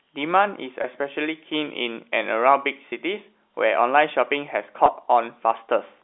demand is especially keen in and around big cities where online shopping has caught on fastest